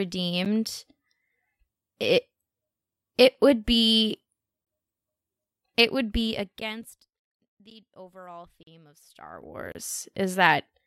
redeemed, it it would be it would be against the overall theme of Star Wars is that